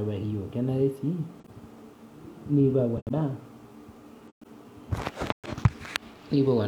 ebaiki iyiok. Kenare sii nikipuo ayau